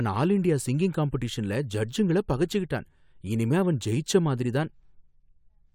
All India singing காம்பெடிஷன்ல ஜட்ஜுங்கள பகச்சுக்கிட்டான், இனிமே அவன் ஜெயிச்ச மாதிரி தான்.